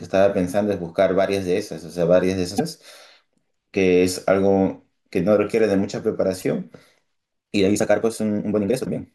que estaba pensando es buscar varias de esas, o sea, varias de esas empresas, que es algo que no requiere de mucha preparación y de ahí sacar pues un, un buen ingreso también.